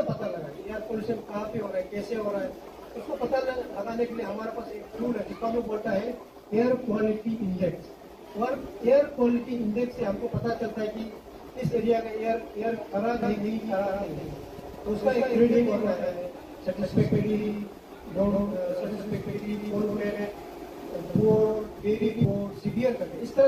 पता लगाएं air pollution कहाँ पे हो रहा है कैसे हो रहा है उसको पता लगाने के लिए हमारे पास एक टूल है जिसका हमें बोलता है एयर क्वालिटी इंडेक्स और एयर क्वालिटी इंडेक्स से हमको पता चलता है कि इस एरिया का एयर एयर खराब है कि खराब नहीं है तो उसका एक ग्रेडिंग होता है satisfactory satisfactory four polluted poor very poor severe करके इस तरह